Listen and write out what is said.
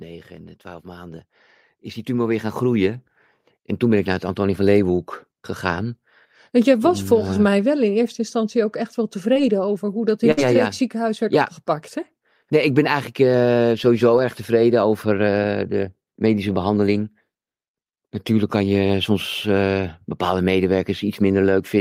negen en de twaalf maanden, is die tumor weer gaan groeien. En toen ben ik naar het Antonie van Leeuwenhoek gegaan. Want jij was mm, volgens eh. mij wel in eerste instantie ook echt wel tevreden over hoe dat in het ziekenhuis werd opgepakt, hè? Nee, ik ben eigenlijk eh, sowieso erg tevreden over eh, de medische behandeling. Natuurlijk kan je soms bepaalde medewerkers iets minder leuk